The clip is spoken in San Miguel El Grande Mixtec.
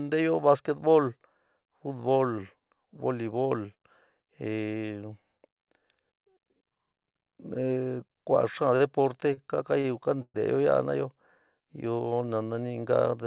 nteeyo basquetbol, futbol, volibol, ee, ee, kua´a xaa deporte kaa deeyo yoba jendaya, io nani? Xaa